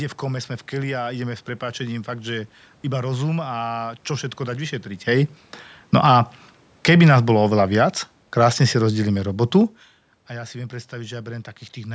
je v kome, sme v keli a ideme s prepáčením fakt, že iba rozum a čo všetko dať vyšetriť, hej. No a keby nás bolo oveľa viac, krásne si rozdelíme robotu a ja si viem predstaviť, že ja beriem takých tých